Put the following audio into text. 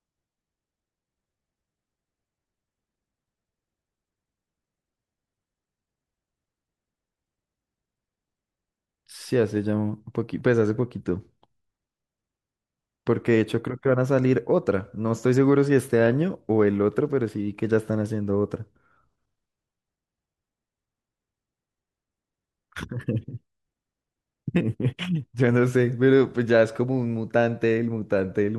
Sí, hace ya un poquito, pues hace poquito, porque de hecho creo que van a salir otra. No estoy seguro si este año o el otro, pero sí vi que ya están haciendo otra. Yo no sé, pero pues ya es como un mutante, el mutante, el